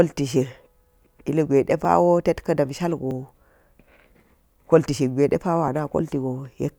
koltishin ilgwai depa̱wo tetka̱ damshah go, kolti shin depawo anama koltigo